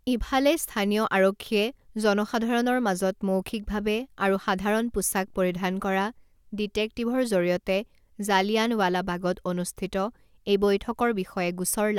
ইফালে, স্থানীয় আৰক্ষীয়ে জনসাধাৰণৰ মাজত মৌখিকভাৱে আৰু সাধাৰণ পোচাক পৰিধান কৰা ডিটেক্টিভৰ জৰিয়তে জালিয়ানৱালা বাগত অনুষ্ঠিত এই বৈঠকৰ বিষয়ে গোচৰ